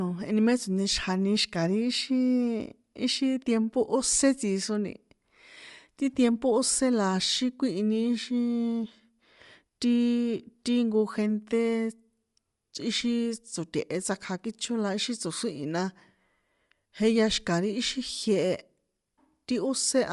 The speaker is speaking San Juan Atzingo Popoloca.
jeheni mé tsonixjani xi̱kah ri xíi, íxi tiempo ósé tsixroni, ti tiempo ósé la axí kuíhi íxin ti, ti nko gente, chꞌi ixin tso̱te̱he̱ tsakja kíxhó íxín tso̱xríhi̱na jehya xi̱ka ri íxi ijie, ti ósé